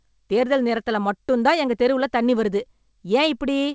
தேர்தல் நேரத்துல மட்டும் தான் எங்க தெருவுல தண்ணி வருது, ஏன் இப்படி?